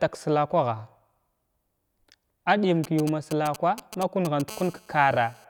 ka slakwgha a ɗiyəm kəyu ma slakwa kun hant kung ka kara’a